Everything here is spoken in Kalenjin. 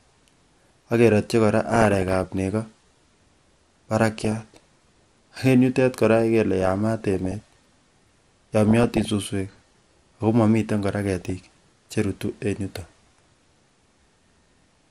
akerotyi kora arekab nego parakiat, en yutet kora iker ile yamat emet, yomnyiotin suswek ako mamitei kora ketik che rutu en yuto.